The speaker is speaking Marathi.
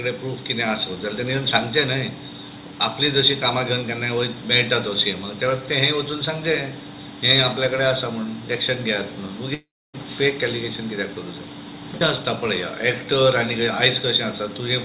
प्रूफ कितें असो जाल्यार त्याने येऊन सांगचें न्हय आपली जशी कामां घेवन केन्नाय वय मेळटा तो सी एमाक हें वचून सांगचें हें आपल्याकडे असा म्हणून एक्शन घेयात म्हणून मुगी फेक एलिगेशन कित्याक करू जाय कितें आसता पळय एक्टर आनी आयज कशें आसा तुझे